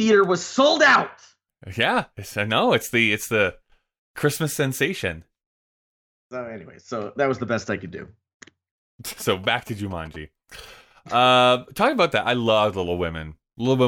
Theater was sold out. Yeah. I know. It's the it's the Christmas sensation. So anyway, so that was the best I could do. So back to Jumanji. Uh talking about that, I loved Little Women. Little Women